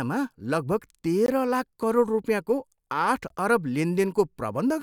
लगभग तेह्र लाख करोड रुपियाँको आठ अरब लेनदेनको प्रबन्ध